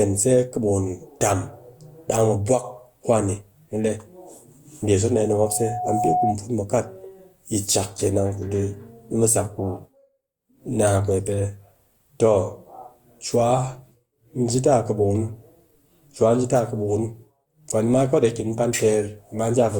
den sai kɨbukun tam dang mu bwak kwani, mbi so dee ni mop se, a mbi ku mu kat yi chak kenan, a mbi ku di mu sak ku a toh shuwa ji kɨbukun, shuwa ji kɨbukun, kwa ni ma, ko da yake ni pan ter, baa ji